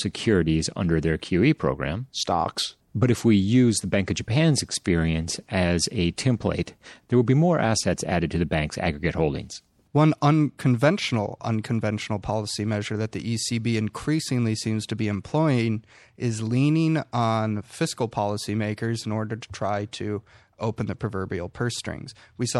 securities under their QE program. Stocks. But if we use the Bank of Japan's experience as a template, there will be more assets added to the bank's aggregate holdings. One unconventional, unconventional policy measure that the ECB increasingly seems to be employing is leaning on fiscal policymakers in order to try to open the proverbial purse strings. We saw